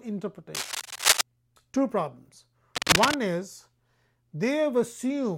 interpretation two problems. One is they have assumed